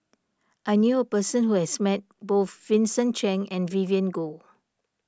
I knew a person who has met both Vincent Cheng and Vivien Goh